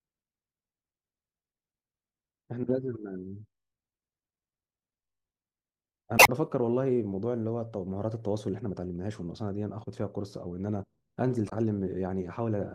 احنا لازم يعني انا بفكر والله موضوع اللي هو التو- مهارات التواصل اللي احنا ما اتعلمناهاش والنقصانه دي انا اخد فيها كورس او ان انا انزل اتعلم يعني احاول